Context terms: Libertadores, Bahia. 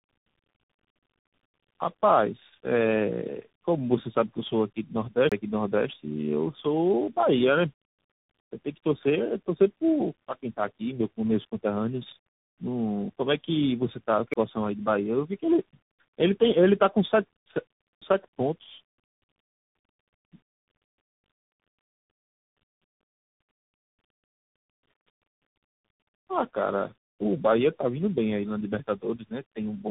Rapaz, é, como você sabe que eu sou aqui do Nordeste, era aqui do Nordeste e eu sou Bahia, né? Eu tenho que torcer, torcer para quem tá aqui, meu, com meus conterrâneos. Não, como é que você tá? O que atuação aí do Bahia? Eu vi que ele, ele tem, ele tá com sete, se- sete pontos. Ah, cara, o Bahia tá vindo bem aí na Libertadores, né? Tem um bom